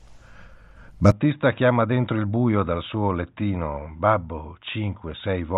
Battista chiama dentro il buio dal suo lettino, babbo, cinque, sei